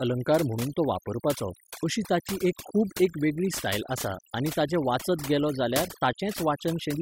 अलंकार म्हणून तो वापरपाचो, अशी ताची एक खूब एक वेगळी स्टायल आसा आनी ताचें वाचत गेलो जाल्यार ताचेंच वाचन शें